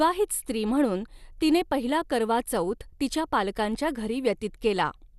विवाहित स्त्री म्हणून तिने पहिला करवा चौथ तिच्या पालकांच्या घरी व्यतीत केला.